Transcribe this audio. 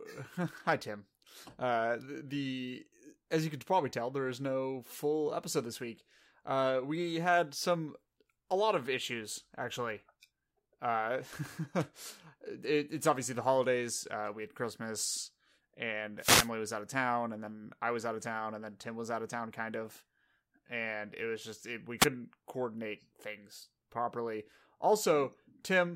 hi, Tim. Uh, the as you could probably tell, there is no full episode this week. Uh, we had some a lot of issues actually. Uh, it, it's obviously the holidays. Uh, we had Christmas, and Emily was out of town, and then I was out of town, and then Tim was out of town, kind of. And it was just it, we couldn't coordinate things properly. Also, Tim,